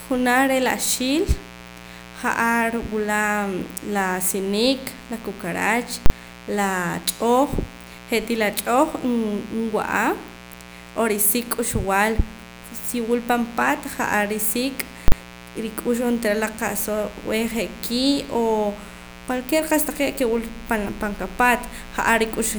Junaj re' la xi'l ja'ar wula laa la sinik la kukarach la ch'oj je'tii la ch'oj nwa'a oorisik' k'uxb'al si wul pan paat ja'ar risik' rik'ux onteera la qa'sa b'eh ke' ki' o cualquier qa'sa taqee' ke wula pan qapaat ja'ar rik'ux